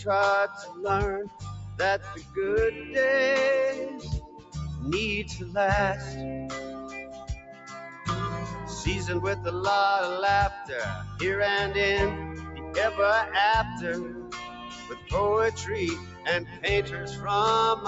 tried to learn that the good days need to last. Seasoned with a lot of laughter, here and in the ever after, with poetry and painters from